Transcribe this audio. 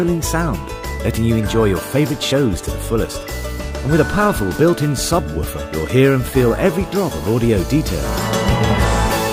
sound, letting you enjoy your favourite shows to the fullest. And with a powerful built-in subwoofer, you'll hear and feel every drop of audio detail.